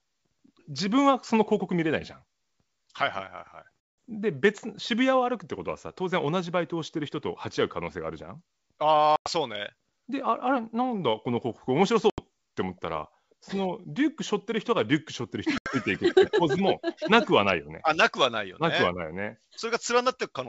自分はその広告見れないじゃん。はいはいはいはい。で別渋谷を歩くってことはさ当然同じバイトをしてる人と鉢合う可能性があるじゃんあそうねでああれなんだこの広告面白そて思ったらそのリュック背負ってる人がリュック背負ってる人についていくって構図もなくはないよねあなくはないよねなくはないよねそれが連なっていく可能